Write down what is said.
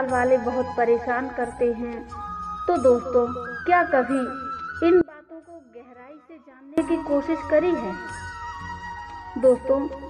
वाले बहुत परेशान करते हैं तो दोस्तों क्या कभी इन बातों को गहराई से जानने की कोशिश करी है दोस्तों